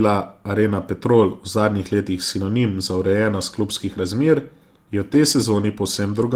bila arena Petrol v zadnjih letih sinonim za urejenost klubskih razmer, je v tej sezoni povsem